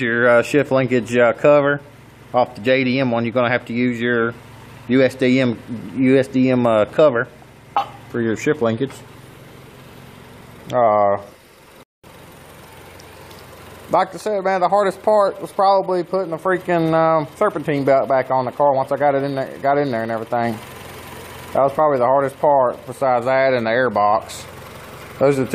your uh, shift linkage uh, cover off the JDM one you're gonna have to use your USDM USDM uh, cover for your shift linkage uh, like I said, man, the hardest part was probably putting the freaking um, serpentine belt back on the car once I got it in there, got in there and everything. That was probably the hardest part besides that and the air box. Those are the